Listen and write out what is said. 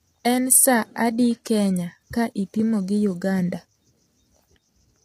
En sa adi kenya ka ipimo gi uganda